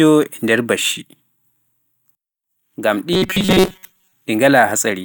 nder bacci ngam ɗii fiji ɗi ngalaa hatsari